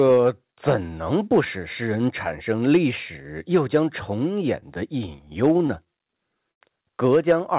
这怎能不使诗人产生历史又将重演的隐忧呢？“隔江”二